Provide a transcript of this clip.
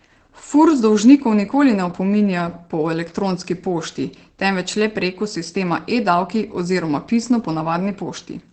Furs dolžnikov nikoli ne opominja po elektronski pošti, temveč le preko sistema eDavki oziroma pisno po navadni pošti.